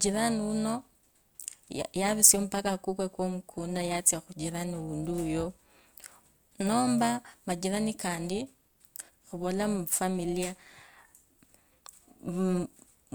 jisoni uno, yavusia umupaka ko mukunda kwatsa khujirani unti oyo. nomba majirani, kandi khavola mufamilia mmh.